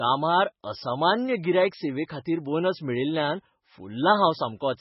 कामार असामान्य गिरायक सेवेखातीर बोनस मेळिल्ल्यान फुललां हांव सामकोच.